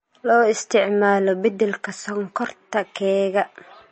Loo isticmaalo beddelka sonkorta keega.